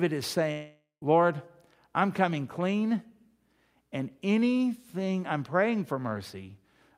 is saying, Lord, I'm coming clean and anything, I'm praying for mercy,